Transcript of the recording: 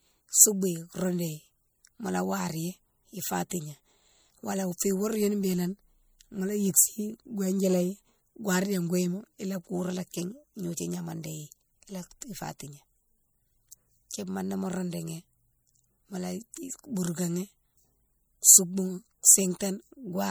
souboughi roudoughi, mola ware ghi ifa tigné, wala fou woure younne béne lé mola yig siyi gouwindjéléghi kouware dji an gouilema ila kourou kig gnodiou yama déyine la ifa tigné. Kipma nimo roudoughi mola boukaghi, souboughi sintane ware